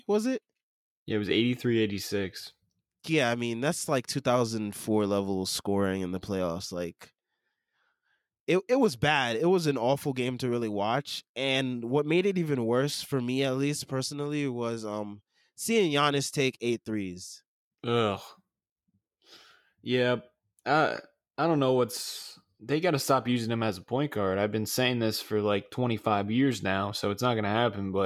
was it? Yeah, it was 83 86. Yeah, I mean, that's like 2004 level scoring in the playoffs. Like, it, it was bad. It was an awful game to really watch. And what made it even worse, for me at least personally, was um seeing Giannis take eight threes. Ugh. Yeah. I, I don't know what's they got to stop using him as a point guard. I've been saying this for like 25 years now, so it's not going to happen,